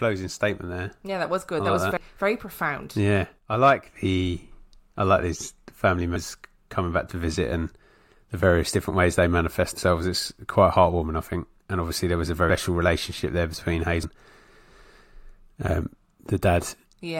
closing statement there. Yeah, that was good. that was that. very profound. Yeah, I like the, I like these family members coming back to visit and the various different ways they manifest themselves. It's quite heartwarming, I think and obviously there was a very special relationship there between Hazel and um, the dad. Yeah,